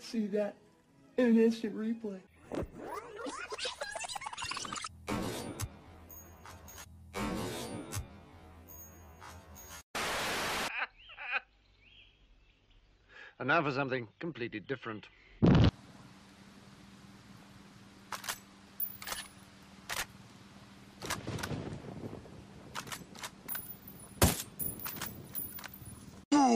see that in an instant replay. and now for something completely different.